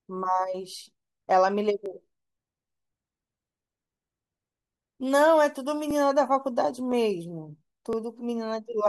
Mas ela me levou. Não, é tudo menina da faculdade mesmo. Tudo com menina de